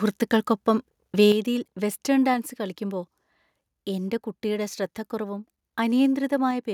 സുഹൃത്തുക്കൾക്കൊപ്പം വേദിയിൽ western‍ dance കളിക്കുമ്പോ എന്‍റെ കുട്ടിയുടെ ശ്രദ്ധക്കുറവും അനിയന്ത്രിതമായ